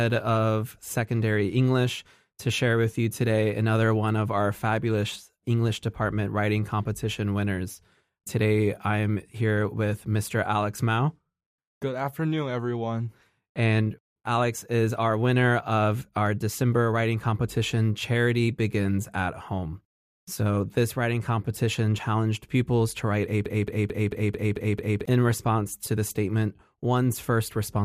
of secondary English, to share with you today another one of our fabulous English department writing competition winners. Today, I'm here with Mr. Alex Mao. Good afternoon, everyone. And Alex is our winner of our December writing competition, Charity Begins at Home. So, this writing competition challenged pupils to write a in response to the statement one's first